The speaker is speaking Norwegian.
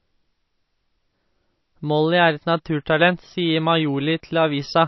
Molly er et naturtalent, sier Maioli til avisa.